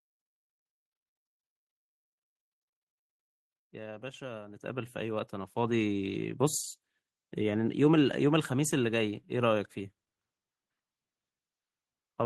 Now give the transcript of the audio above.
يا باشا نتقابل في اي وقت انا فاضي بص يعني يوم ال... يوم الخميس اللي جاي ايه رايك فيه